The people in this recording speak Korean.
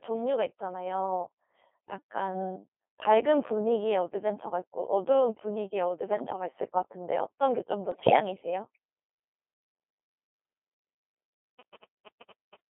종류가 있잖아요. 약간 밝은 분위기의 어드벤처가 있고, 어두운 분위기의 어드벤처가 있을 것 같은데, 어떤 게 좀 더 취향이세요?